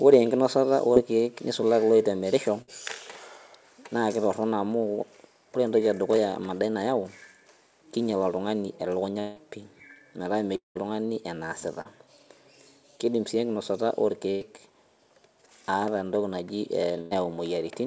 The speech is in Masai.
Ore enkinosata orkeek nisulaki loitemerisho naa kitorrono amu ore entoki edukuya emadai nayau kinyial oltung'ani elukunya pii metaa meyiolo oltung'ani enaasita kidim sii enkinosata orkeek aata entoki naji neyau imoyiaritin